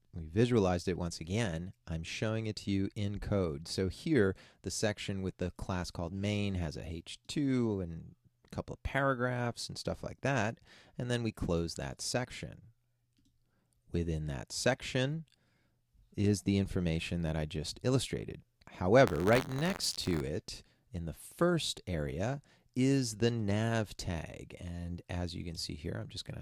we visualized it once again, I'm showing it to you in code. So here, the section with the class called main has a h2 and couple of paragraphs and stuff like that. And then we close that section. Within that section is the information that I just illustrated. However, right next to it in the first area is the nav tag. And as you can see here, I'm just going